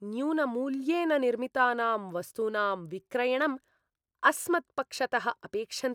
न्यूनमूल्येन निर्मितानां वस्तूनां विक्रयणम् अस्मत्पक्षतः अपेक्षन्ते